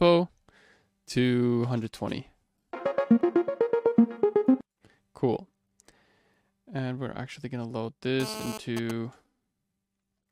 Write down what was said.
tempo to 120. Cool. And we're actually gonna load this into,